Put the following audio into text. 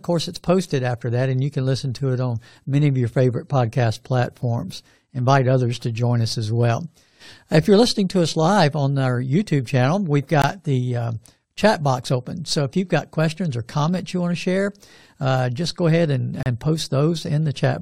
course, it's posted after that, and you can listen to it on many of your favorite podcast platforms. Invite others to join us as well. If you're listening to us live on our YouTube channel, we've got the uh, chat box open. So if you've got questions or comments you want to share, uh, just go ahead and, and post those in the chat